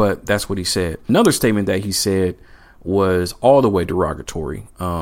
but that's what he said. another statement that he said was all the way derogatory, um,